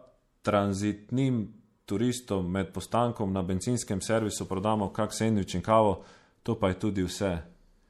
tranzitnim turistom med postankom na bencinskem servisu prodamo kak sendvič in kavo, to pa je tudi vse.